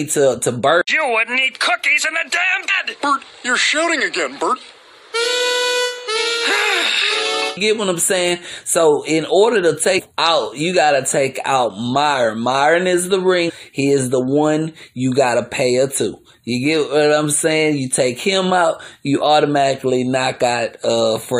to to Bert. you wouldn't eat cookies in the damn bed. Bert, you're shouting again, Bert. you get what I'm saying? So in order to take out, you gotta take out Myron. Myron is the ringleader. He is the one you gotta pay attention to. You get what I'm saying? You take him out, you automatically knock out uh Fred.